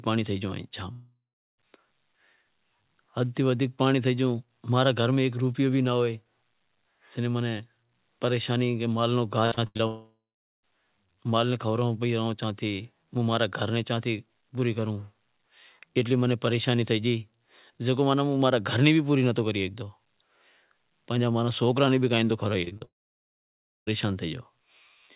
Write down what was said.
پانڑی تھئی گیو، ماناں جام، حد تی ودھیک پانڑی تھی گیو، اماں رے گھر میں کیں بھی ناں ہوئے، ماناں پریشانی جام گھر میں مال رو گاہ بھی ناں ہوئے، اماں رے گھر میں ایڈی ماناں پریشانی تھے گئی، زکو ماناں ہوں گھر ری بھی پوری نتھو کرے شگتو، ماناں ماں رے سوکراں نیں بھی کائیں کھارائے نتھی شگتو، پریشان تھے گیو،